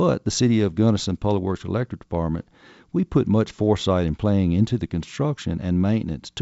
But the City of Gunnison Public Works Electric Department, we put much foresight and planning into the construction and maintenance to